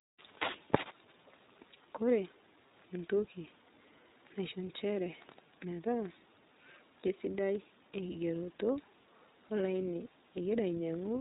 Kore ntoki naisho enshere metaa keisidai eng'eroto olaini egiraa ainyang'u